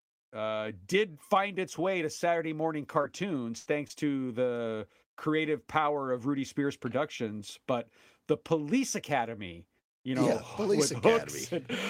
uh, did find its way to Saturday morning cartoons thanks to the creative power of Ruby Spears Productions, but the Police Academy. You know, yeah, police with academy.